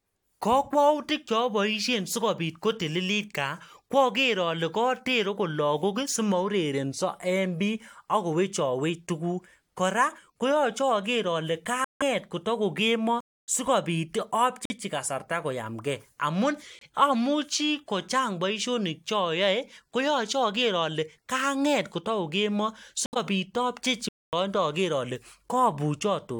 kokwoutik cheoboishen sikopit kotililit kaa ko oger ole koter agot lagok simourerenso en bii ak kowechowech tuguk kora koyoche oger ole kaang'et koto kokemoo sikopit apchechi kasarta koyamkee amun amuchi kochang boishonik che oyoe koyoche oger ole kaanget koto ko kemoo sikopit apchepchi poroindo ager ole kobuchote